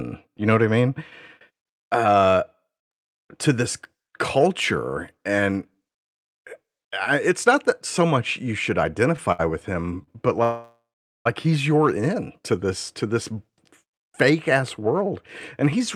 you know what I mean? Uh to this culture and it's not that so much you should identify with him, but like he's your in to this to this fake ass world, and he's